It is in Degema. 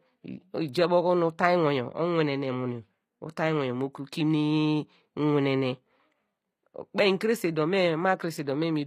ijabo kunu utainwo yor owinene munu yor, utainwor mu kunu kimine yi winene, kpein krese dor ma krese dor nu mi